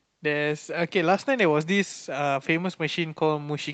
there's a okay last time there was this err famous machine called MushiKing